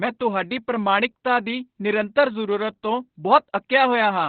ਮੈਂ ਤੁਹਾਡੀ ਪ੍ਰਮਾਣਿਕਤਾ ਦੀ ਨਿਰੰਤਰ ਜ਼ਰੂਰਤ ਤੋਂ ਬਹੁਤ ਅੱਕਿਆ ਹੋਇਆ ਹਾਂ।